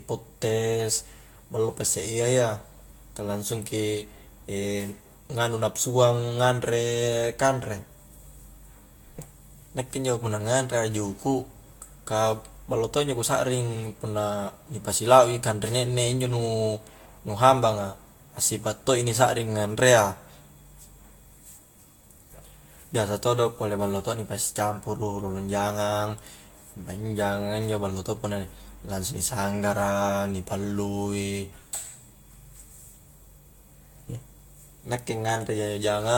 pattes ballopase iyayya, ka langsungki angnganu napsua a nganre kanre nakke injo punna nganre a juku' ka ballo todo injo ku sakring punna ni pasi lau i kanre ne'ne injo nu hambanga, assipa to i ni sakring nganrea biasa todo pole ballo todo ni pasi campuru rurung jangang na injo jangang a injo ballo to punna langsung ni sanggara ni pallui nakke nganre ja injo jangang